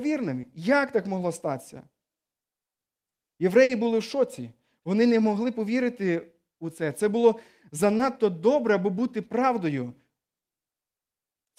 неймовірним. Як так могло статися? Євреї були в шоці. Вони не могли повірити у це. Це було занадто добре, аби бути правдою.